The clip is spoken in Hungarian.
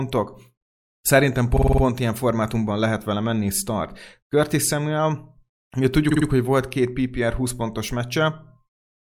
pontok. Szerintem pont ilyen formátumban lehet vele menni start. Curtis Samuel, ugye tudjuk, hogy volt két PPR 20 pontos meccse,